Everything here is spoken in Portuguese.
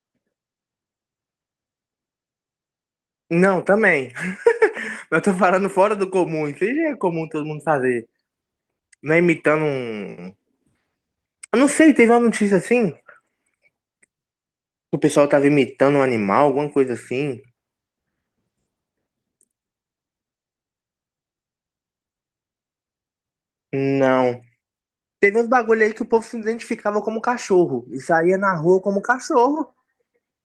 Não, também. Eu tô falando fora do comum. Isso aí já é comum todo mundo fazer. Não é imitando um. Eu não sei, teve uma notícia assim. O pessoal tava imitando um animal, alguma coisa assim? Não. Teve uns bagulho aí que o povo se identificava como cachorro e saía na rua como cachorro.